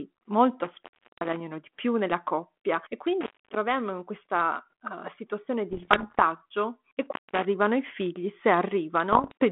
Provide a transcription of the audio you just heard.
molto guadagnano di più nella coppia e quindi troviamo in questa uh, situazione di svantaggio e arrivano i figli, se arrivano,